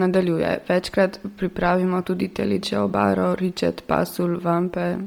nadaljuje: 'Večkrat pripravimo tudi telečjo obaro, ričet, pasulj, vampe ...